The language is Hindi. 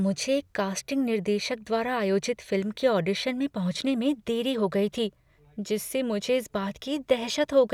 मुझे एक कास्टिंग निर्देशक द्वारा आयोजित फ़िल्म के ऑडिशन में पहुँचने में देरी हो गई थी जिससे मुझे इस बात की दहशत हो